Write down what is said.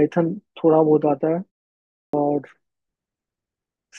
Python थोड़ा बहुत आता है और